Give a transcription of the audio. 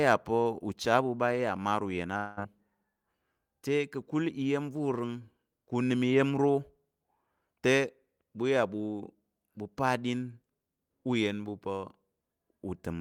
yà pa̱ u char ɓu ɓa iya mar uyen te ka̱kul iya̱m va̱ rəng pa̱ u nəm iya̱m ro te ɓu iya ɓu pa aɗin uyen ɓu pa̱ utəmring